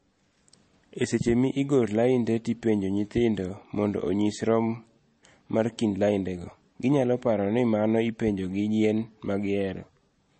Eseche miigoro lainde tipenjo nyithindo mondo onyisi rom mar kind laindego, ginyalo paro nimano ipenjogi yien magihero,